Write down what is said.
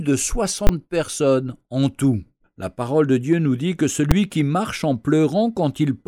de soixante personnes en tout. La parole de Dieu nous dit que celui qui marche en pleurant quand il